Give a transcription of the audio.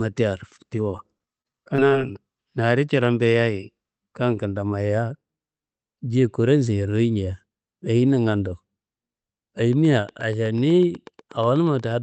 mattia tiwo. Kanaa naari curombe yayi, kam kendamayiya je koronsiyeyi royi nja ayi nangando. Ayimia ašan niyi, awonuma da dowo